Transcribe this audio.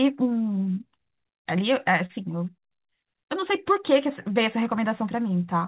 um ali eu- é, assim, eu, eu não sei por que que essa- veio essa recomendação pra mim, tá?